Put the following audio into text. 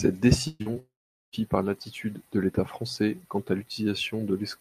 Cette décision par l’attitude de l’état français quant à l’utilisation de l’Escaut.